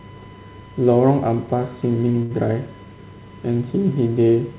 Lorong Ampas Sin Ming Drive and Hindhede